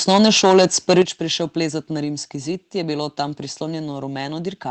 osnovnošolec prvič prišel plezat na rimski zid, je bilo tam prislonjeno rumeno